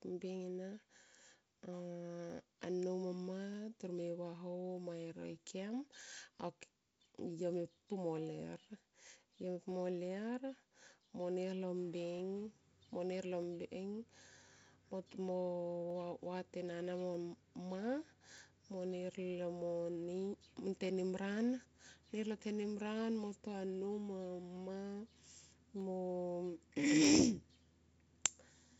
senebeng ena annou mo mma toro me vaho mae roikem yome pu mo ler monir lo mbeng mo vate nana mo mma mo nir lo tenimran mo to a nnou mo amma mo.